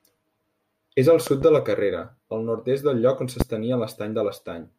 És al sud de la Carrera, al nord-est del lloc on s'estenia l'estany de l'Estany.